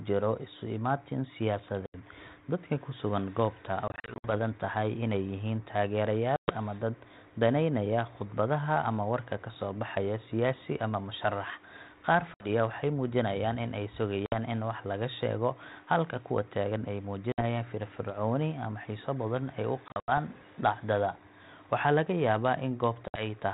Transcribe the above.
jiro isu imaatin siyaasadeed. Dadka ku sugan goobta waxay u badan tahay inay yihiin taageerayaal ama dad danaynaya khudbadaha ama warka kasoo baxaya siyaasi ama musharrax. Qaar fadhiya waxay muujinayaan in ay sugayaan in wax laga sheego, halka kuwa taagan ay muujinayaan firfircooni ama xiiso badan ay u qabaan dhacdada. Waxaa laga yaabaa in goobta